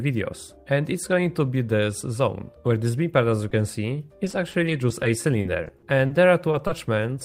videos. And it's going to be this zone, where this beam part as you can see, is actually just a cylinder. And there are two attachments,